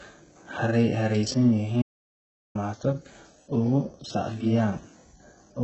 hareeraysan yihiin xamaasad leh ugu sacbinayaan, u